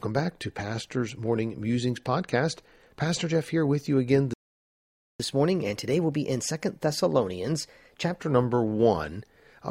welcome back to Pastor's Morning Musings podcast. Pastor Jeff here with you again this morning, and today we'll be in Second Thessalonians chapter number 1. I'll